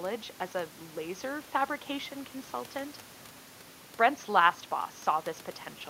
as a laser fabrication consultant? Brent's last boss saw this potential